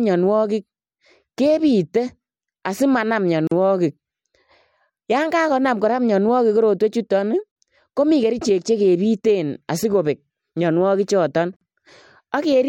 mionuokik kebite asimanam mionuokik yon kakonam koraa mionuokik tuguchuton komi kerichek chekibiten asikobek mionuokichoton ak kerib